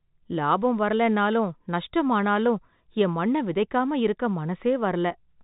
லாபம் வரலன்னாலும் நஷ்டம் ஆனாலும், என் மண்ண விதைக்காம இருக்க மனசே வரல.